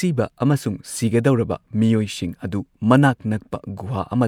ꯑꯁꯤꯕ ꯑꯃꯁꯨꯡ ꯁꯤꯒꯗꯧꯔꯕ ꯃꯤꯑꯣꯏꯁꯤꯡ ꯑꯗꯨ ꯃꯅꯥꯛ ꯅꯛꯄ ꯒꯨꯍꯥ